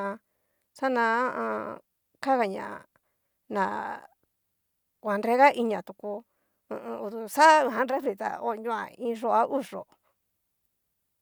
xana ha a a. kagaña ná kuabrega inia toko, ha. odu ka guan refri ta koñoa iin yó'o a uu yó'o.